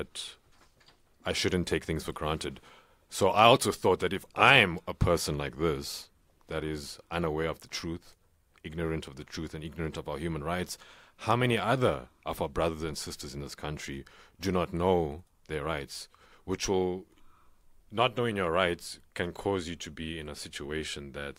that I shouldn't take things for granted. So I also thought that if I am a person like this, that is unaware of the truth, ignorant of the truth, and ignorant of our human rights, how many other of our brothers and sisters in this country do not know their rights, which will not knowing your rights can cause you to be in a situation that's